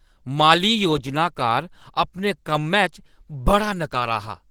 माली योजनाकार अपने कम्मै च बड़ा नकारा हा।